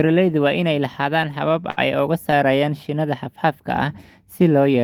Beeralayda waa inay lahaadaan habab ay uga saarayaan shinnida xad-dhaafka ah si loo